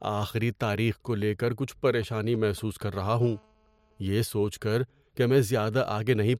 آخری تاریخ کو لے کر کچھ پریشانی محسوس کر رہا ہوں، یہ سوچ کر کہ میں زیادہ آگے نہیں